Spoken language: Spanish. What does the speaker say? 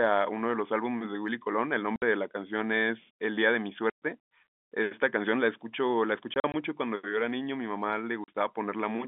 a uno de los álbumes de Willy Colón. El nombre de la canción es El día de mi suerte. Esta canción la escucho, la escuchaba mucho cuando yo era niño. Mi mamá le gustaba ponerla mucho